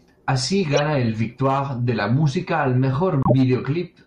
Así gana el Victoire de la música al mejor video-clip